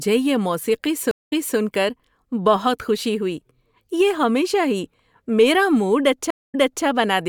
یہ موسیقی سن کر بہت خوشی ہوئی۔ یہ ہمیشہ ہی میرا موڈ اچھا بنا